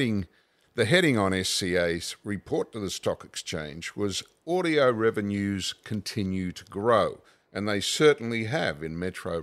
heading the heading on SCA's report to the stock exchange was Audio revenues continue to grow, and they certainly have in Metro